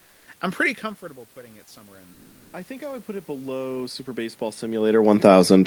I'm pretty comfortable putting it somewhere in there. I think I would put it below Super Baseball Simulator 1000 because